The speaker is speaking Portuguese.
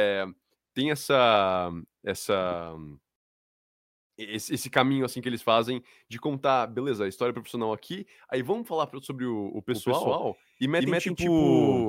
É, tem essa essa esse, esse, caminho assim que eles fazem de contar, beleza, a história profissional aqui, aí vamos falar sobre o, o pessoal e metem tipo